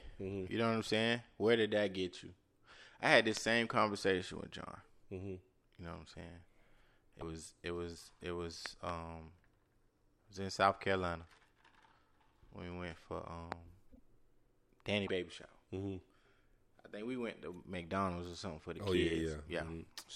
Mm-hmm. You know what I'm saying? Where did that get you? I had this same conversation with John. Mm-hmm. You know what I'm saying? was, it was, it was, um, it was in South Carolina. We went for um, Danny Baby Show. Mm-hmm. I think we went to McDonald's or something for the oh, kids. Yeah, yeah. yeah. Mm-hmm.